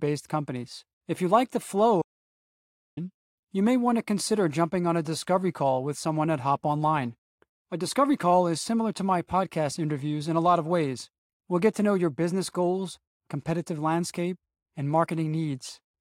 based companies. If you like the flow you may want to consider jumping on a discovery call with someone at Hop Online. A discovery call is similar to my podcast interviews in a lot of ways. We'll get to know your business goals, competitive landscape, and marketing needs,